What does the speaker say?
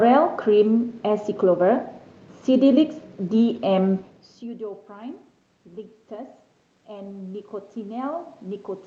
Cream Acyclovir Sedilix D M Pseudoephrine Linctus and Nicotinell Nicotine